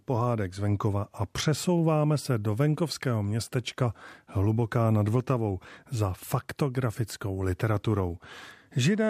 Pohádek z venkova a přesouváme se do venkovského městečka hluboká nad Vltavou za faktografickou literaturou. Židé